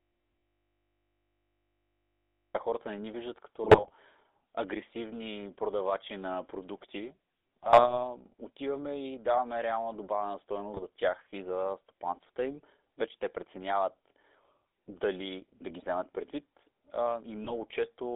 хората не ни виждат като агресивни продавачи на продукти, а, отиваме и даваме реална добавена стоеност за тях и за стопанствата им. Вече те преценяват дали да ги вземат предвид а, и много често,